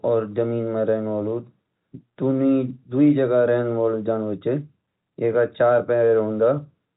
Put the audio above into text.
और ज़मीन में रहने वालों द्वि जगह रहने वालो जानवर चे ये का चार पैर होंदा